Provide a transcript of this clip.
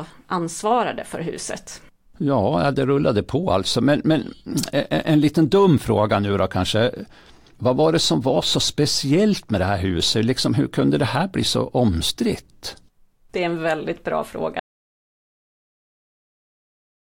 ansvarade för huset. Ja, det rullade på alltså. Men, men eh, eh, en liten dum fråga nu då kanske. Vad var det som var så speciellt med det här huset? Liksom, hur kunde det här bli så omstritt? Det är en väldigt bra fråga.